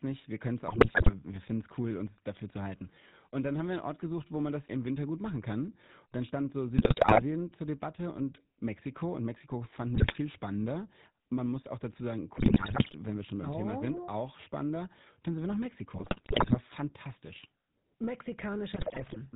nicht, wir können es auch nicht, aber wir finden es cool, uns dafür zu halten. Und dann haben wir einen Ort gesucht, wo man das im Winter gut machen kann. Und dann stand so Südostasien zur Debatte und Mexiko. Und Mexiko fanden wir viel spannender. Man muss auch dazu sagen, kulinarisch, wenn wir schon beim oh. Thema sind, auch spannender. dann sind wir nach Mexiko. Und es war fantastisch. Mexikanisches Essen.